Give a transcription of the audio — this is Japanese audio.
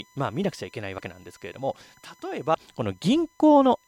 まあ、見なくちゃいけないわけなんですけれども例えばこの銀行の